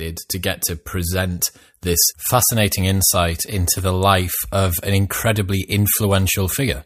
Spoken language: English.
to get to present this fascinating insight into the life of an incredibly influential figure.